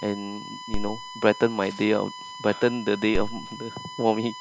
and you know brighten my day or brighten the days of for me